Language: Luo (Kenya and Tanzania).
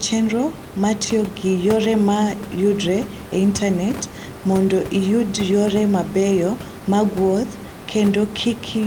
chenro mar tiyo gi yore ma yudore e Intanet mondo iyud yore mabeyo mag wuoth kendo kik